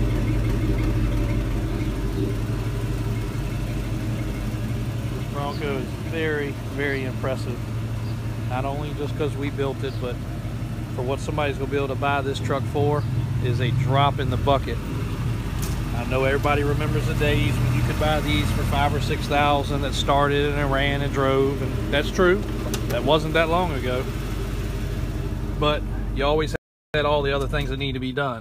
This Bronco is very, very impressive. Not only just because we built it, but for what somebody's gonna be able to buy this truck for is a drop in the bucket. I know everybody remembers the days when you could buy these for five or six thousand that started and ran and drove, and that's true. That wasn't that long ago. But you always had all the other things that need to be done.